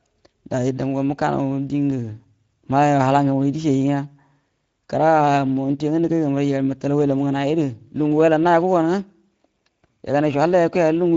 day dam mugo mukanow diengə məlay nawal hala ngamu cie monti ngwə nəkay gamuray